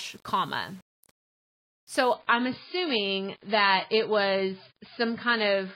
comma. So I'm assuming that it was some kind of